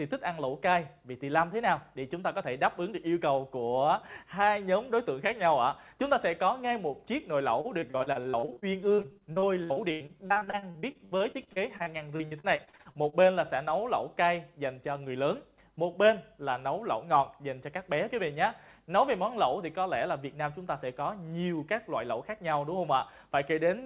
thích ăn lẩu cay, vậy thì làm thế nào để chúng ta có thể đáp ứng được yêu cầu của hai nhóm đối tượng khác nhau ạ? À? Chúng ta sẽ có ngay một chiếc nồi lẩu được gọi là lẩu uyên ương, nồi lẩu điện đa năng viết với thiết kế hai ngăn riêng như thế này. Một bên là sẽ nấu lẩu cay dành cho người lớn, một bên là nấu lẩu ngọt dành cho các bé quý vị nhé. Nói về món lẩu thì có lẽ là Việt Nam chúng ta sẽ có nhiều các loại lẩu khác nhau đúng không ạ? Phải kể đến